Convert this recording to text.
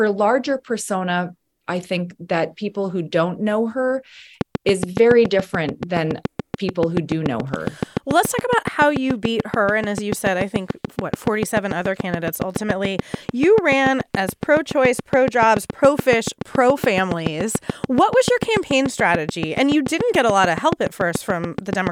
larger persona, I think that people who don't know her is very different than people who do know her. Well, let's talk about how you beat her. And as you said, I think, what, 47 other candidates ultimately. You ran as pro choice, pro jobs, pro fish, pro families. What was your campaign strategy? And you didn't get a lot of help at first from the